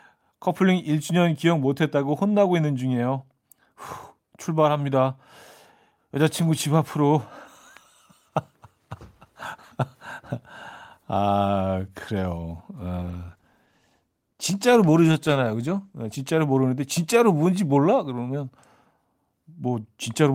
커플링 1주년 기억 못했다고 혼나고 있는 중이에요. 후, 출발합니다. 여자친구 집 앞으로. 아, 그래요. 아. 진짜로 모르셨잖아요. 그죠? 네, 진짜로 모르는데 진짜로 뭔지 몰라? 그러면 뭐 진짜로